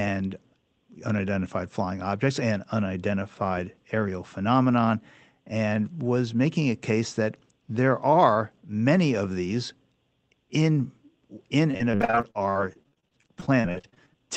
and unidentified flying objects and unidentified aerial phenomenon and was making a case that there are many of these in in and about our planet